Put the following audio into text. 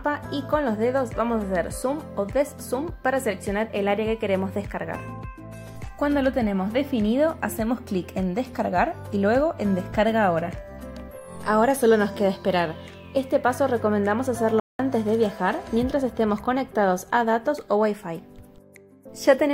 mapa y con los dedos vamos a hacer zoom o deszoom para seleccionar el área que queremos descargar. Cuando lo tenemos definido, hacemos clic en descargar y luego en descarga ahora. Ahora solo nos queda esperar. Este paso recomendamos hacerlo antes de viajar mientras estemos conectados a datos o Wi-Fi ya tenemos